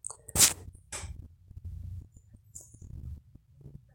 mpesa peyie ilakie kulo olan amu mikiyieu cash